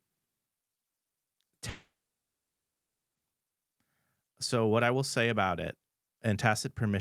So, what I will say about it, and tacit permission